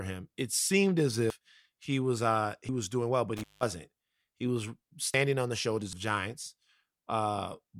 him. It seemed as if he was uh he was doing well, but wasn't. He was standing on the shoulders of giants, uh,